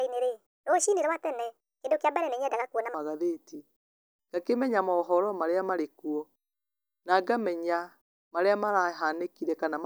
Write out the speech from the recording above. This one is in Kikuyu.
ndĩwĩrainĩrĩ, rũcinĩ rwa tene, kĩndũ kĩa mbere nĩ nyendaga kuona magathĩti, ngakĩmenya mohoro marĩa marĩkwo, na ngamenya marĩa marahanĩkire kana